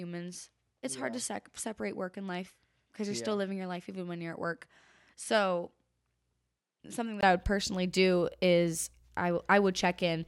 humans. It's yeah. hard to se separate work and life because you're yeah. still living your life even when you're at work. So, something that I would personally do is I, w- I would check in